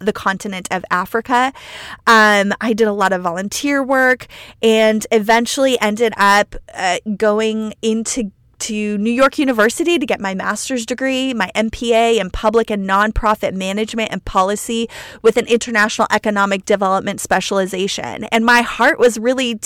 the continent of Africa. Um, I did a lot of volunteer work and eventually ended up uh, going into to New York University to get my master's degree, my MPA in public and nonprofit management and policy with an international economic development specialization. And my heart was really